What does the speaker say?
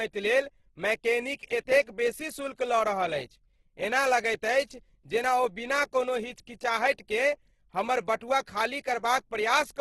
लेल मैकेनिक एतेक बेसी शुल्क लऽ रहल अछि! एना लगैत अछि जेना ओ बिना कोनो हिचकिचाहटिकेँ हमर बटुआ खाली करबाक प्रयास